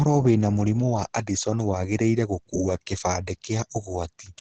Koro wĩna mũrimũ wa addison wangĩrĩire gũkua gĩbande kĩa ũgwati.